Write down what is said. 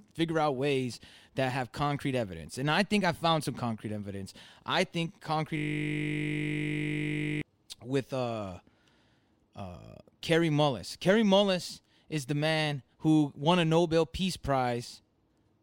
figure out ways that have concrete evidence, and I think I found some concrete evidence. I think concrete with uh, uh, Kary Mullis. Kary Mullis is the man who won a Nobel Peace Prize.